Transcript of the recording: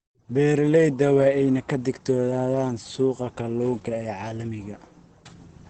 Beeralayda waa in ay ka digtoonaadaan suuqa kalluunka ee caalamiga ah.